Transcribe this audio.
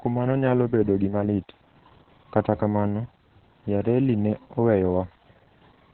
mano nyalo bedo gima lit, kata kamano, Yarely ne oweyowa.